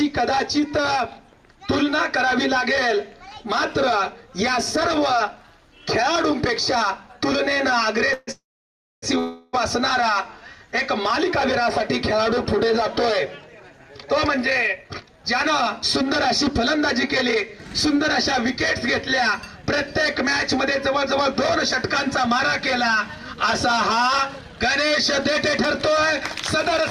कदाचित तुलना करावी लागेल मात्र या सर्व खेळाडूंपेक्षा तुलनेनं अग्रेसिव्ह असणारा एक मालिकावीरासाठी खेळाडू पुढे जातोय तो म्हणजे ज्यानं सुंदर अशी फलंदाजी केली सुंदर अशा विकेट्स घेतल्या प्रत्येक मॅच मध्ये जवळजवळ दोन षटकांचा मारा केला असा हा गणेश देठे ठरतोय सदर